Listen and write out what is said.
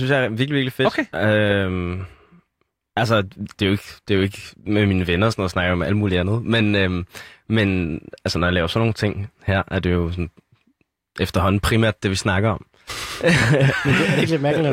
synes jeg er virkelig, virkelig fedt. Okay. Øhm, altså, det er, jo ikke, det er jo ikke med mine venner og sådan noget, at snakke om alt muligt andet. Men, øhm, men altså, når jeg laver sådan nogle ting her, er det jo sådan, efterhånden primært det, vi snakker om. men det er virkelig mærkeligt,